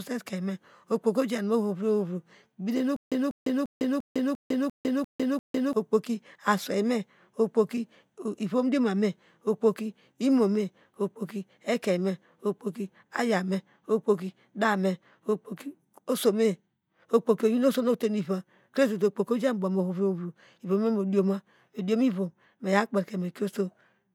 no wo oho uro ohoro mibenen okpoki aswei me okpoki ivomdioma me okpoki imome okpoki ekein me okpok ayame okpok, dame okpoki osome okpoki oyinu oso nu ote nu ivi kresedu okpoki oj am obow me ohovro ohovro ivome modioma mediomo ivom meyowo okperke me kiē